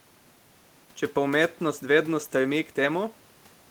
Če pa umetnost vedno stremi k temu?